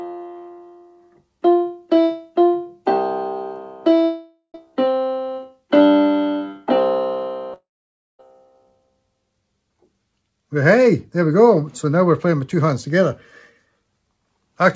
hey, there we go. So now we're playing with two hands together.